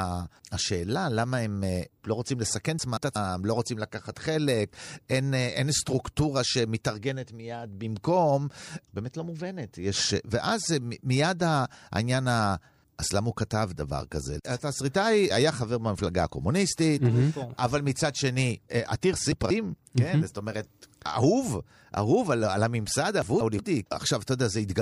השאלה למה הם אה, לא רוצים לסכן את עצמם, לא רוצים לקחת חלק, אין, אה, אין סטרוקטורה שמתארגנת מיד במקום, באמת לא מובנת. יש, ואז אה, מיד העניין ה... אז למה הוא כתב דבר כזה? התסריטאי היה חבר במפלגה הקומוניסטית, mm-hmm. אבל מצד שני, עתיר פרסים, mm-hmm. כן? זאת אומרת, אהוב, אהוב על, על הממסד ההוליוודי. עכשיו, אתה יודע, זה